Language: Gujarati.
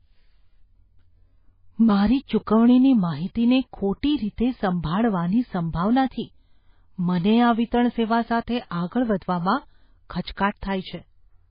મારી ચુકવણીની માહિતીને ખોટી રીતે સંભાળવાની સંભાવનાથી, મને આ વિતરણ સેવા સાથે આગળ વધવામાં ખચકાટ થાય છે.